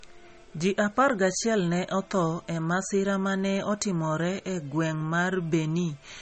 Ji 11 ne otho e masira ma ne otimore e gweng' mar Beni,